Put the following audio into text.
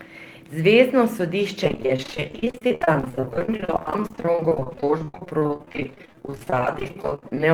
Zvezno sodišče je še isti dan zavrnilo Armstrongovo tožbo proti Usadi kot